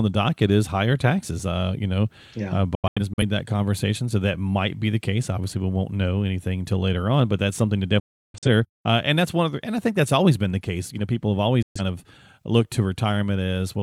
the docket is higher taxes. Uh, you know, yeah. uh, Biden has made that conversation, so that might be the case. Obviously, we won't know anything until later on, but that's something to definitely consider. Uh, and that's one of the, and I think that's always been the case. You know, people have always kind of look to retirement as well.